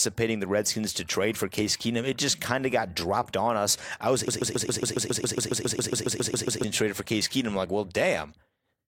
anticipating the Redskins to trade for Case Keenum. It just kind of got dropped on us. I was Redskins traded for Case Keenum. I'm like, well, damn